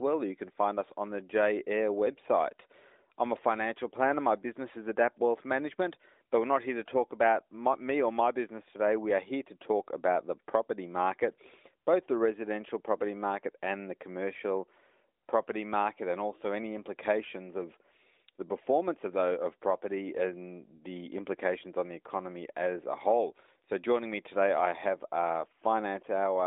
well. You can find us on the J Air website. I'm a financial planner. My business is Adapt Wealth Management, but we're not here to talk about my, me or my business today. We are here to talk about the property market, both the residential property market and the commercial property market, and also any implications of the performance of the, of property and the implications on the economy as a whole. So joining me today, I have a finance hour